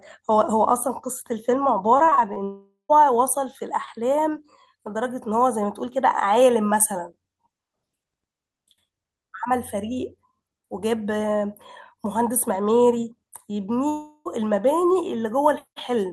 هو هو اصلا قصه الفيلم عباره عن ان هو وصل في الاحلام لدرجه ان هو زي ما تقول كده عالم مثلا عمل فريق وجاب آه، مهندس معماري يبني له المباني اللي جوه الحلم